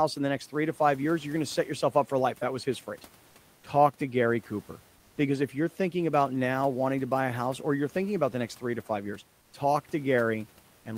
house in the next three to five years, you're going to set yourself up for life. That was his phrase. Talk to Gary Cooper. Because if you're thinking about now wanting to buy a house or you're thinking about the next three to five years, talk to Gary and